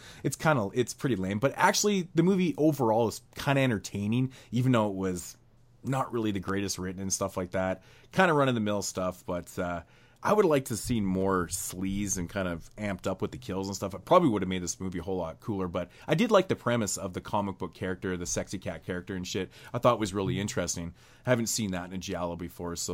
It's kind of it's pretty lame. But actually, the movie overall is kind of entertaining, even though it was not really the greatest written and stuff like that. Kind of run of the mill stuff, but uh, I would like to see seen more sleaze and kind of amped up with the kills and stuff. It probably would have made this movie a whole lot cooler, but I did like the premise of the comic book character, the sexy cat character and shit. I thought was really mm-hmm. interesting. I haven't seen that in a giallo before, so